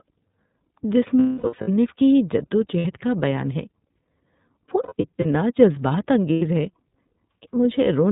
جس میں مصنف کی جد و جہد کا بیان ہے وہ اتنا جذبات انگیز ہے کہ مجھے رونا